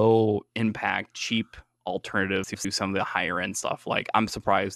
low impact, cheap alternatives to some of the higher end stuff. Like I'm surprised